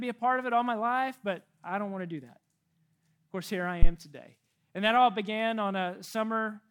be a part of it all my life, but I don't want to do that. Of course, here I am today. And that all began on a summer,